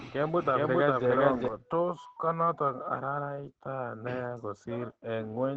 Kemut Africa Cherongo: Tos konotok araraita neya kosir eng ngweny?